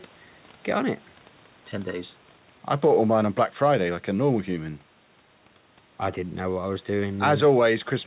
get on it. Ten days. I bought all mine on Black Friday, like a normal human. I didn't know what I was doing. As always, Christmas